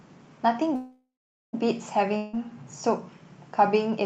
nothing beats having Sop Kambing in